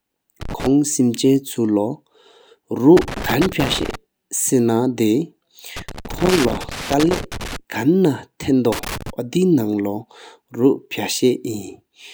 དཱ་ལེ་ནག་ཁེ་ཁོང་སེམས་ཅན་ཆུ་ལོ་རོ་ཁབ་ཕ་ཤ་ཨིན་སེ་ན་དེ་ཁོང་ལོ་རོ་ཁབ་ཕ་དྨན་ཏུ་ཡིན་དུ་འདུ་རོ་ཕ་ཤ་འིན།